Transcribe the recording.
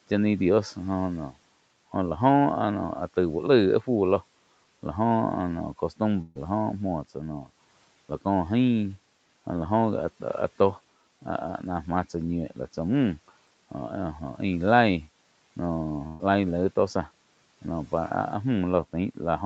chá naí dios joh noh joh la joh áh úh laig áh fu lo la joh áh no costumbre muo tsá noh láh có gain áh la joh gi áh-áh tó áh náh má tsáh ñiu lá tsá müh jo-jo aín lai noh laig tó záh noh para áh müh ló tain lá